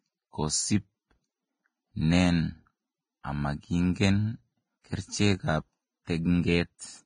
kosip ,nen amakinikeng kerjeck ap tenget